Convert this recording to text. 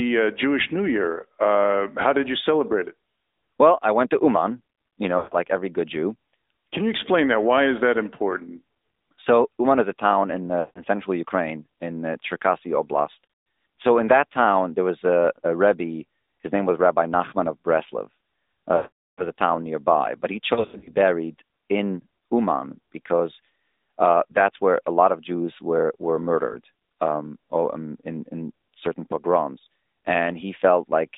uh, Jewish New Year. Uh, how did you celebrate it? Well, I went to Uman, you know, like every good Jew. Can you explain that? Why is that important? So Uman is a town in uh, central Ukraine in uh, Cherkasy Oblast. So in that town, there was a, a rebbe. His name was Rabbi Nachman of Breslov. Uh, a town nearby, but he chose to be buried in Uman because uh, that's where a lot of Jews were were murdered um, or, oh, um, in, in certain pogroms. And he felt like